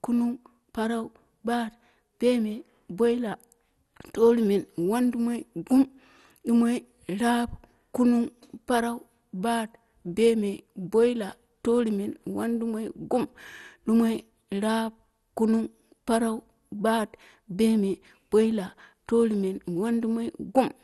kunung, parau, bat, bemei, boila torumen, wandumoi, gum. umoi, rap, kunung, parau, bat, bemei, boila torumen, wandumoi, gum. Dumoi, rap, kunung, parau, bat, bemei, boila torumen, wandumoi, gum.